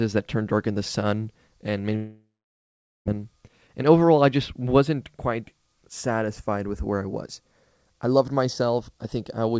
that turned dark in the sun and made man. And overall, I just wasn't quite satisfied with where I was. I loved myself. I think I always